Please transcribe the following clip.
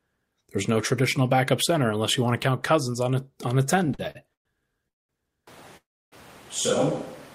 There's no traditional backup center unless you want to count Cousins on a on a 10 day. So Denver having